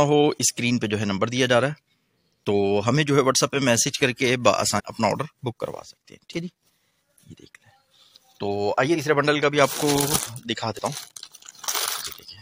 हो स्क्रीन पे जो है नंबर दिया जा रहा है तो हमें जो है व्हाट्सएप पे मैसेज करके आसानी अपना ऑर्डर बुक करवा सकते हैं है जी ये देख लें तो आइए तीसरे बंडल का भी आपको दिखा देता हूँ